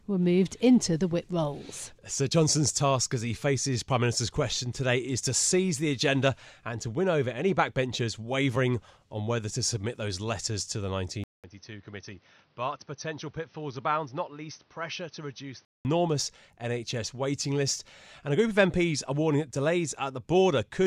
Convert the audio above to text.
were moved into the whip rolls. Sir Johnson's task as he faces Prime Minister's question today is to seize the agenda and to win over any backbenchers wavering on whether to submit those letters to the 1922 committee. But potential pitfalls abound, not least pressure to reduce the enormous NHS waiting list. And a group of MPs are warning that delays at the border could